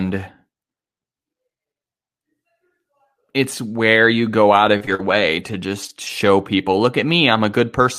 it's where you go out of your way to just show people, look at me, I'm a good person